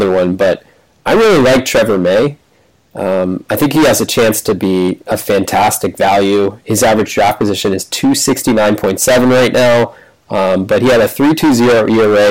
one, but I really like Trevor May. Um, I think he has a chance to be a fantastic value. His average draft position is 269.7 right now, um, but he had a 3.20 ERA